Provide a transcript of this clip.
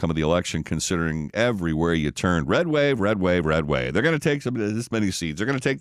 of the election, considering everywhere you turn, red wave, red wave, red wave. They're going to take some, uh, this many seats. They're going to take